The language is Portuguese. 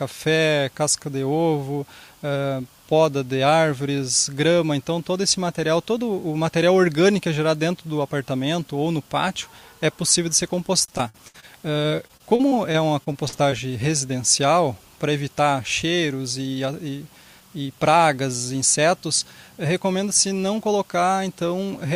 café, casca de ovo, poda de árvores, grama, então todo esse material, todo o material orgânico que é gerado dentro do apartamento ou no pátio é possível de se compostar. Como é uma compostagem residencial, para evitar cheiros e, e, e pragas, insetos, eh, recomenda-se não colocar então